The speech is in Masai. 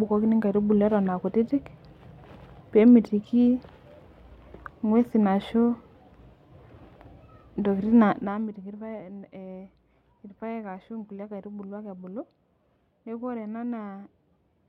obukokini nkaitubulu eton aa kutitik, pee kemitiki inguesin ashu, intokitin namitiki irpaek ashu, inkaitubulu ake ebulu. neekj ore ena naa